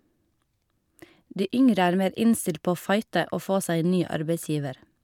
De yngre er mer innstilt på å fighte og få seg en ny arbeidsgiver.